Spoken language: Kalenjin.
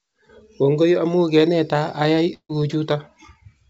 kongoi amu keneta ayai kuchutok